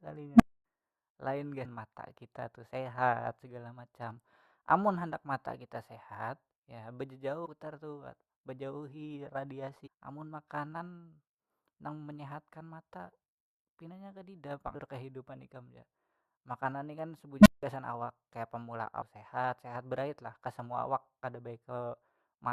sekalinya lain gasan mata kita tu sehat segala macam amun handak mata kita sehat ya bejejauh komputer tu pang bejauhi radiasi amun makanan nang menyehatkan mata pinanya kadada pang kehidupan ikam ja makanan nih kan sebujurnya gasan awak kayapa maulah awak sehat sehat berait lah kesemua awak kada baya ke